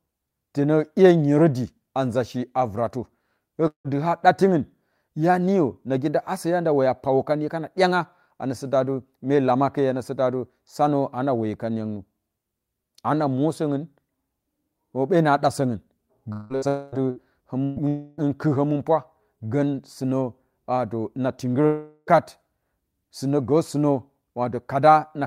tənə iye nyerədi anzashi a vratə gəkɨlə di ha ɗatung nya niyə nasida asə hya dɨ wəya puwə kan hyekana dyaunga anəsa tati mye lamake anəsatati sunə a wəyə kau yangnə ana mwo səung be na ɗa səung sajeati hin hin kɨr həmɨn pwa gən sɨnə atə na tingɨran kat sinə gə kada na